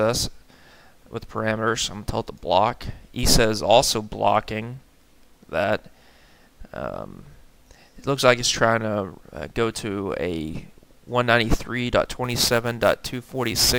with parameters. I'm going to tell it to block. ESET is also blocking that. Um, it looks like it's trying to uh, go to a 193.27.246.175